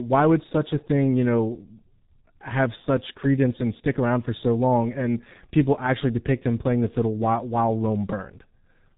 why would such a thing, you know, have such credence and stick around for so long and people actually depict him playing the fiddle while, while Rome burned?